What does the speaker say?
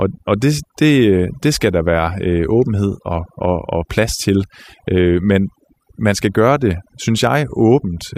Og, og det, det, det skal der være åbenhed og, og, og plads til. Øh, men man skal gøre det, synes jeg, åbent.